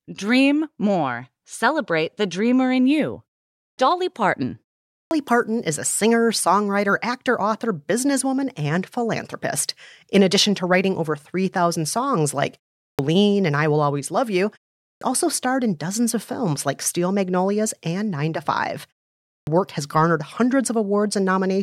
Dream More Celebrate the Dreamer in You Dolly Parton. Dolly Parton is a singer, songwriter, actor, author, businesswoman, and philanthropist. In addition to writing over 3,000 songs like Jolene and I Will Always Love You, also starred in dozens of films like Steel Magnolias and 9 to 5. work has garnered hundreds of awards and nominations,